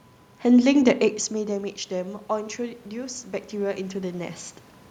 handling the eggs may damage them or introduce bacteria into the nest